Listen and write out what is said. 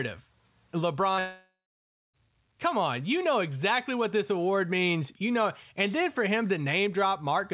LeBron Come on, you know exactly what this award means. You know, and then for him to name drop Mark